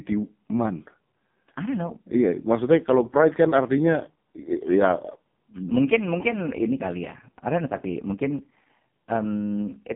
man? I don't know. Iya, maksudnya kalau Pride kan artinya ya mungkin mungkin ini kali ya. I don't know tapi mungkin um, it's